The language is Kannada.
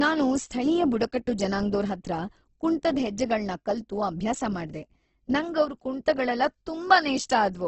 ನಾನು ಸ್ಥಳೀಯ ಬುಡಕಟ್ಟು ಜನಾಂಗ್ದೋರ್‌ ಹತ್ರ ಕುಣ್ತದ್‌ ಹೆಜ್ಜೆಗಳ್ನ ಕಲ್ತು ಅಭ್ಯಾಸ ಮಾಡ್ದೆ, ನಂಗ್‌ ಅವ್ರ್‌ ಕುಣ್ತಗಳೆಲ್ಲ ತುಂಬಾನೇ ಇಷ್ಟ ಆದ್ವು.